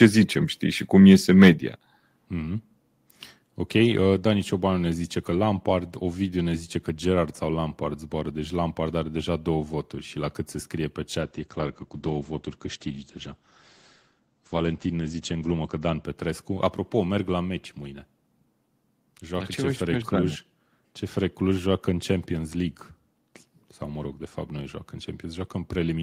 zicem, știi, și cum iese media. Mm-hmm. Ok, uh, Dani Ciobanu ne zice că Lampard, Ovidiu ne zice că Gerard sau Lampard zboară, deci Lampard are deja două voturi și la cât se scrie pe chat e clar că cu două voturi câștigi deja. Valentin ne zice în glumă că Dan Petrescu. Apropo, merg la meci mâine. Joacă CFR Cluj. CFR Cluj joacă în Champions League sau mă rog, de fapt noi joacă în Champions, joacă în preliminariile